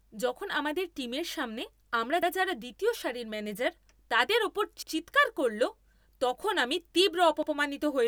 যখন আমাদের টিমের সামনে আমরা যারা দ্বিতীয় সারির ম্যানেজার তাদের ওপর চিৎকার করল, তখন আমি তীব্র অপমানিত